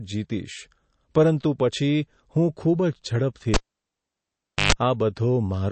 જીતીશ, પરંતુ પછી હું ખૂબ જ ઝડપથી આ બધો મારો